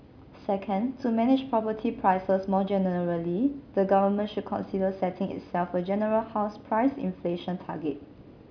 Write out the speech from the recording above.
second to manage property prices more generally the government should consider setting itself a general house price inflation target